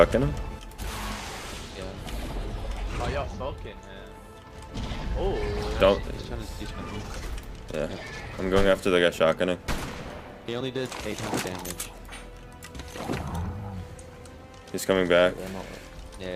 fucking him? Yeah. Oh, you're fucking him. Oh. Don't. Yeah. I'm going after the guy shotgunning. He only did eight hundred damage. He's coming back. Yeah,